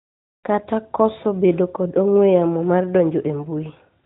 kata koso bedo kod ong'we yamo mar donjo e mbui